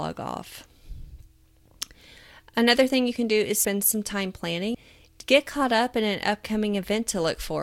log off. Another thing you can do is spend some time planning. Get caught up in an upcoming event to look